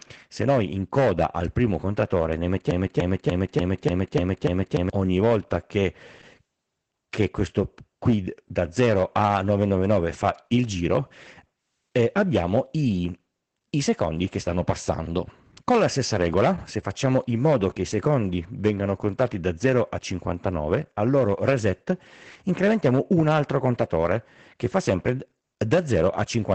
Se noi in coda al primo contatore ne mettiamo ogni volta che, che questo qui da 0 a 999 fa il giro, eh, abbiamo i, i secondi che stanno passando. Con la stessa regola, se facciamo in modo che i secondi vengano contati da 0 a 59, al loro reset incrementiamo un altro contatore che fa sempre da 0 a